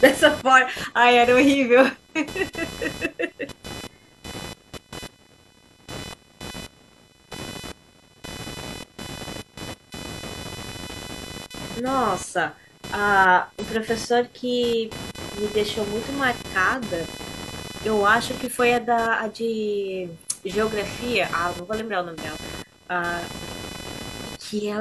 dessa forma. Ai, era horrível. Nossa, ah, um professor que me deixou muito marcada, eu acho que foi a, da, a de geografia. Ah, não vou lembrar o nome dela. Ah, que ela